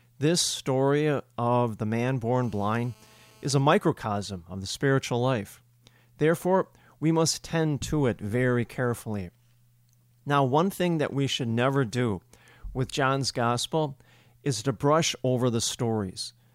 this story of the man born blind is a microcosm of the spiritual life. Therefore, we must tend to it very carefully. Now, one thing that we should never do with John's gospel is to brush over the stories.